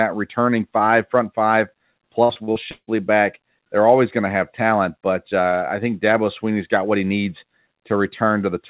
that returning five, front five, plus Will Shipley back. They're always going to have talent, but uh, I think Dabo Swinney's got what he needs to return to the